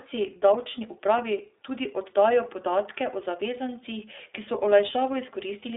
davčni upravi tudi oddajo podatke o zavezancih, ki so olajšavo izkoristili